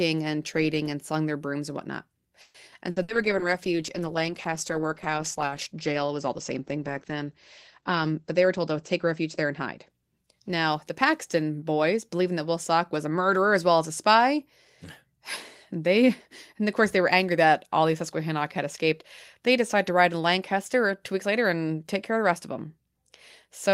and trading and selling their brooms and whatnot. And so they were given refuge in the Lancaster workhouse slash jail was all the same thing back then. Um, but they were told to take refuge there and hide. Now the Paxton boys, believing that Will Sock was a murderer as well as a spy, they, and of course, they were angry that all these Susquehannock had escaped. They decide to ride to Lancaster two weeks later and take care of the rest of them. So